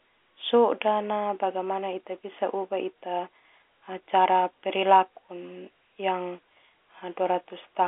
soda na cara perilaku yang dua ratus